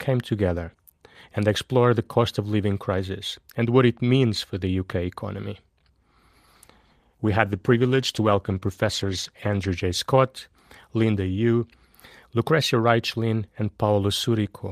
came together and explored the cost of living crisis and what it means for the UK economy. We had the privilege to welcome Professors Andrew J. Scott, Linda Yueh, Lucrezia Reichlin, and Paolo Surico